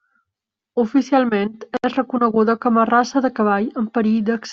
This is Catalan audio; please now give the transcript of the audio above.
Oficialment és reconeguda com a raça de cavall en perill